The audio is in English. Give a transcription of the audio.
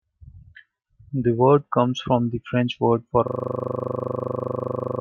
The word comes from the French word for